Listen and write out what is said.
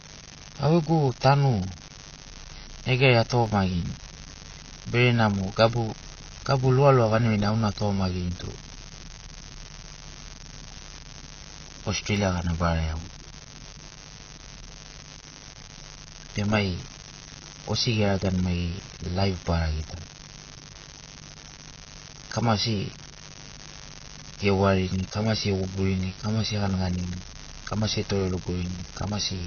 Au ḡegu tanu negariai atuḡamaḡini bere namo gabu gabu lualua vanaḡi vanaḡi auna atuḡamaḡirito ostreilia ḡana bara iaḡo e mai osi eragani maiḡeri laiv bara ḡita kamasi euwarini kamasi eḡuburini kamasi eḡaniḡanini kamasi etorelogorini kamasi